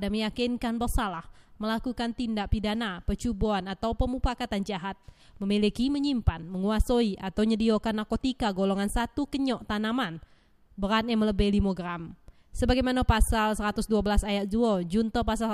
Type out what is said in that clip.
dan meyakinkan bersalah melakukan tindak pidana, percubaan atau pemupakatan jahat, memiliki, menyimpan, menguasai atau menyediakan narkotika golongan satu kenyok tanaman, berat yang melebihi 5 gram. Sebagaimana pasal 112 ayat 2, junto pasal